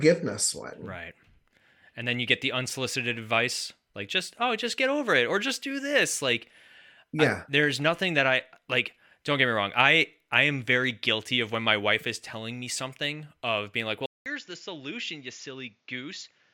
forgiveness one. Right. And then you get the unsolicited advice like just oh, just get over it or just do this like yeah. I, there's nothing that I like don't get me wrong. I I am very guilty of when my wife is telling me something of being like, "Well, here's the solution, you silly goose."